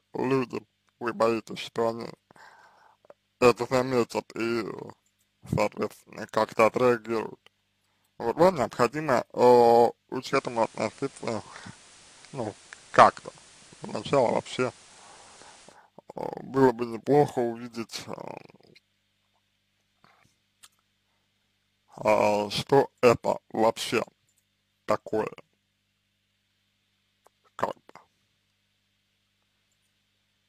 люди, вы боитесь, что они это заметят и, соответственно, как-то отреагируют. Вот вам необходимо э, учиться к этому относиться, ну, как-то. Для начала вообще э, было бы неплохо увидеть, э, э, что это вообще такое